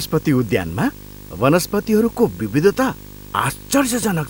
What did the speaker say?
वनस्पति उद्यानमा वनस्पतिहरूको विविधता आश्चर्यजनक